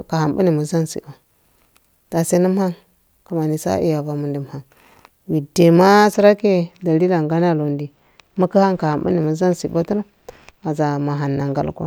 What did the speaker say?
mbahan bune munsansia dasi numhan kumansiso aiya bamunimham widdema surake mukuhankaha mbune muzarasi butuno azaha mannahan ngalke